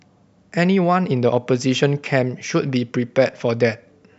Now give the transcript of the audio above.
anyone in the opposition camp should be prepared for that